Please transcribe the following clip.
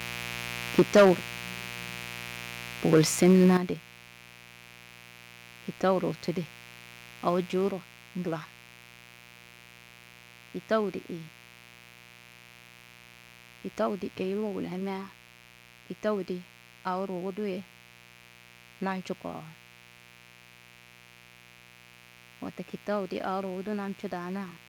kitawu gulsimina di, kitawu ruwutu di awo jowuro ngla. Kitawu di eyi? Kitawu di eyiro gullimia, kitawu di awo ruwudu ye namcu kuro. Wote kitawu di awo ruwudu namcu daana